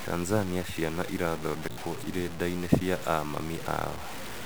Tanzania ciana irathondekwo irĩ nda-inĩ cia amami ao